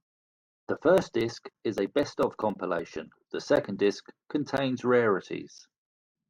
The first disc is a best-of compilation; the second disc contains rarities.